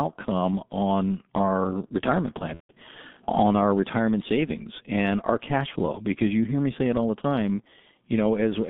outcome on our retirement planning, on our retirement savings and our cash flow. Because you hear me say it all the time, you know, as